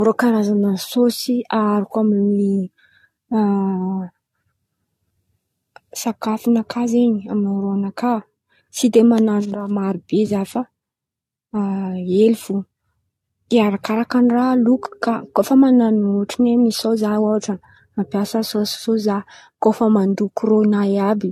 Rô Karazan̈a sôsy aharoko amin̈'ny sakafo nakà zen̈y amin̈'ny rô nakà tsy de man̈ano raha maro be zah fa hely fo de arakaraka ny raha alokiko kà koa fa man̈ano ôhatra misao mampiasa sôsy soza. Koa fa mandoky rô nay ato